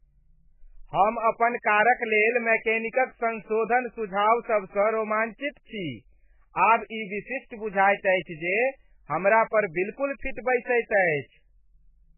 हम अपन कारक लेल मैकेनिकक संशोधन सुझावसभसँ रोमाञ्चित छी। आब ई विशिष्ट बुझाएत अछि जे हमरा पर बिल्कुल फिट बैसैत अछि।